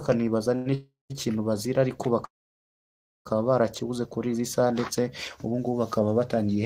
bakanibaza n'ikintu bazira ariko bakaba barakibuze kuri izi saha ndetse ubu ngubu bakaba batangiye